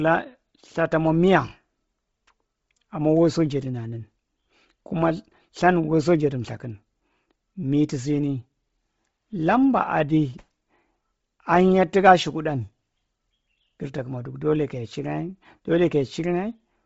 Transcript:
wula ltha tammwa miya amma waiso jaɗi nanin, kuma lthan waiso jadi lthakan mitasina lamba adi ahinnya tuku mitusina lamba adi ahinnya tuku ashuku dan girta kuma dugu ɗole kaya chiri’nya ɗole kaya chiringya